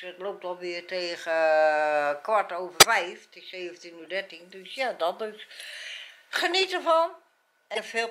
het loopt alweer tegen eh, kwart over vijf. Het is 17.13 uur, dus ja, dat dus. Geniet ervan en veel